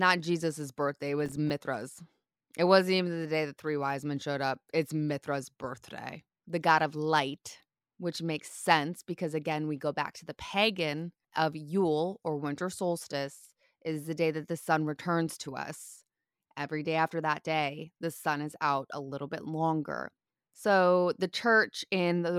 not Jesus's birthday, it was Mithra's. It wasn't even the day the three wise men showed up. It's Mithra's birthday, the god of light, which makes sense because, again, we go back to the pagan of Yule or winter solstice is the day that the sun returns to us. Every day after that day, the sun is out a little bit longer. So the church in the